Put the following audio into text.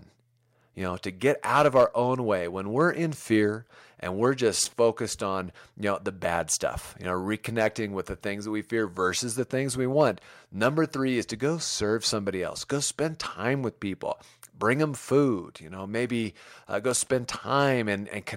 you know, to get out of our own way when we're in fear and we're just focused on, you know, the bad stuff, you know, reconnecting with the things that we fear versus the things we want. Number three is to go serve somebody else, go spend time with people, Bring them food, you know, maybe uh, go spend time and, and